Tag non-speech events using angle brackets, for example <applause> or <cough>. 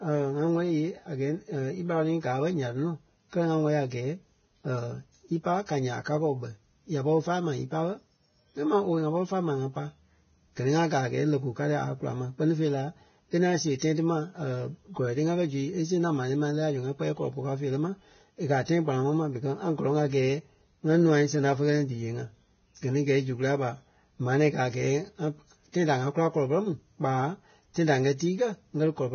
<hesitation> ŋá ŋwɛli a gɛɛ <hesitation> ímarâŋ gaa ɓé ya tɔnɔ kɛlɛ ŋa wɛ́li a gɛɛ <hesitation> ípai ká nyaa ka kɔɔ bɛ. Ya pɔri fáa ma í pai bɛ? Ńyɛɛ mai owei ŋá pɔri fáa ma ŋa pai. Gɛ ni ŋá gaa a gɛɛ lɔki kaa ti a kula ma kpɛ́ni fêi la e ŋaŋ siɣe tãi ti ma <hesitation> kɔlɔi ti ŋá kɛ́ zui e siɣe ŋaŋ maa tãi ti ma e lɛ́ɛ la zui ŋa kpɛɛ kɔlɔ puu káo feerɛ ma e kɛ̀ a tãi kpanaŋɔɔ ma because ŋa gɔlɔŋ a gɛɛ ŋa nûa sɛŋ ta fé kɛ ni díyee-ŋa. Gɛ ni gɛi zu kulâi ɓa maa nɛ̃ɛ ka a gɛɛ ŋa tãi da ŋá kula kɔlɔ pɔrɔŋ mu kpáa tãi da ŋ́gɛ tii kɛ ŋ́gɛ lí kɔlɔ